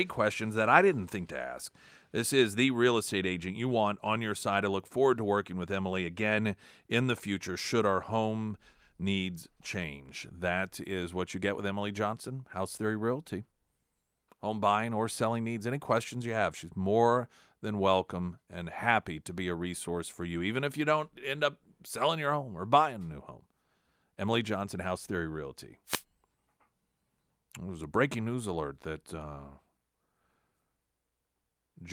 questions that I didn't think to ask. This is the real estate agent you want on your side. I look forward to working with Emily again in the future should our home needs change. That is what you get with Emily Johnson, House Theory Realty. Home buying or selling needs, any questions you have, she's more than welcome and happy to be a resource for you, even if you don't end up selling your home or buying a new home. Emily Johnson, House Theory Realty. It was a breaking news alert that uh,